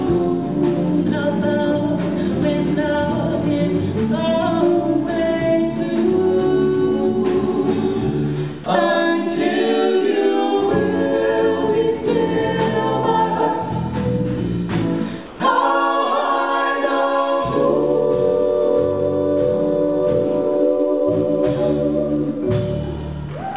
Oh.